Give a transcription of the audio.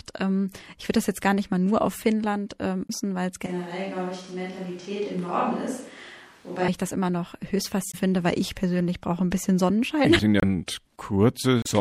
Ähm, ich würde das jetzt gar nicht mal nur auf Finnland ähm, münzen, weil es generell, glaube ich, die Mentalität im Norden ist. Wobei ich das immer noch höchst faszinierend finde, weil ich persönlich brauche ein bisschen Sonnenschein. Es sind ja und kurze Sommer